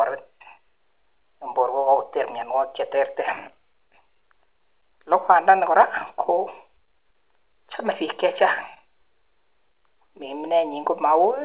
bortok ako chamei bik chechang